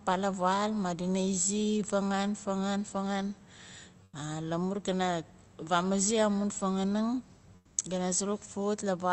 apa la vaal madina izi fangan, fangan, fangan lamur gana vamazi amun fanganing kana suruk fawut la